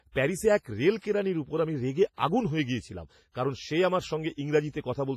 প্যারিসে এক রেল কেরানির উপর আমি রেগে আগুন হয়ে গেছিলাম কারণ সে আমার সঙ্গে ইংরেজিতে কথা